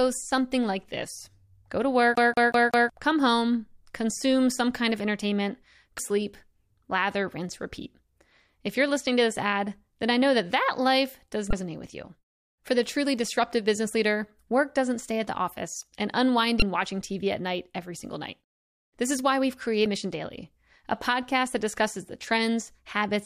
goes something like this go to work, come home, consume some kind of entertainment, sleep, lather, rinse, repeat. If you're listening to this ad, then I know that that life does resonate with you. For the truly disruptive business leader, work doesn't stay at the office, and unwinding mean watching TV at night every single night. This is why we've created Mission Daily a podcast that discusses the trends, habits,